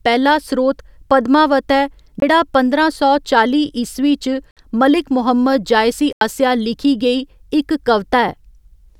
पैह्‌‌ला स्रोत पद्मावत ऐ, जेह्‌‌ड़ा पंदरां सौ चाली ईस्वी च मलिक मुहम्मद जायसी आसेआ लिखी गेई इक कविता ऐ।